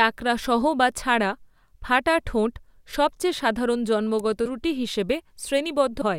টাকরা সহ বা ছাড়া, ফাটা ঠোঁট সবচেয়ে সাধারণ জন্মগত ত্রুটি হিসাবে শ্রেণীবদ্ধ হয়।